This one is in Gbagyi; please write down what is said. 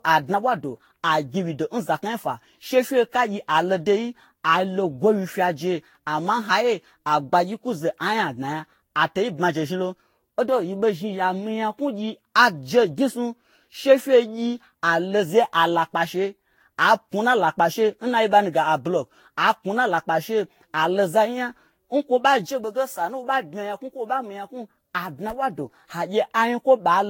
adnaɓwa do agnyi wyido nzaknai fwa shefye kagyi alodeyi alo gwowyi fyaje amma n haiye agbagyi kwuze anya adna nya atei bmajezhnilon odo yiɓei zhni yami nyaknwugyi aje gnyisnu she fyegyi alo zeye alakpa she aknwu nna lakpa she nna yiɓanu ge ablock aknwu nna lakpa she alo zainya nkwo ɓajeɓe ge sanu nwo ɓa minyaknwu kwo woɓa bmya nyaknwu adna ɓwado hagye anyikwo ɓailo